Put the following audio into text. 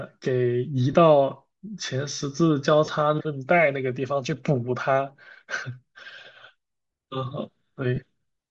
给移到前十字交叉韧带那个地方去补它。然后对